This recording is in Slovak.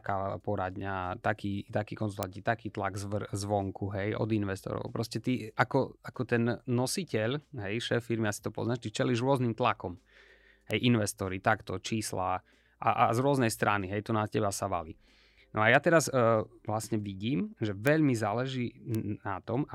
taká poradňa, taký, taký konzultanti, taký tlak zvr, zvonku, hej, od investorov. Proste ty, ako, ako ten nositeľ, hej, šéf firmy, asi to poznáš, ty čeliš rôznym tlakom. Hej, investori, takto, čísla a, a z rôznej strany, hej, to na teba sa valí. No a ja teraz uh, vlastne vidím, že veľmi záleží na tom,